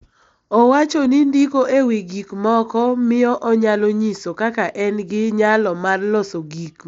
Owacho ni ndiko e wi gik moko miyo onyalo nyiso kaka en gi nyalo mar loso gik